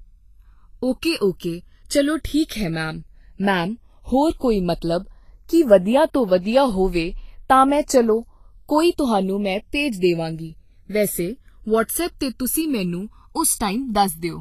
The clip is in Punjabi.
ਓਕੇ ਓਕੇ ਚੱਲੋ ਠੀਕ ਹੈ ਮੈਮ ਮੈਮ ਹੋਰ ਕੋਈ ਮਤਲਬ ਕਿ ਵਧੀਆ ਤੋਂ ਵਧੀਆ ਹੋਵੇ ਤਾਂ ਮੈਂ ਚੱਲੋ ਕੋਈ ਤੁਹਾਨੂੰ ਮੈਂ ਭੇਜ ਦੇਵਾਂਗੀ ਵੈਸੇ ਵੱਅਟਸਅੱਪ 'ਤੇ ਤੁਸੀਂ ਮੈਨੂੰ ਉਸ ਟਾਈਮ ਦੱਸ ਦਿਓ।